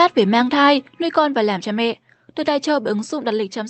về mang thai, nuôi con và làm cha mẹ, được tài trợ bởi ứng dụng đặt lịch chăm